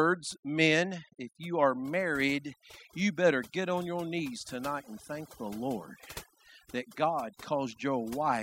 words, men, if you are married, you better get on your knees tonight and thank the Lord that God caused your wife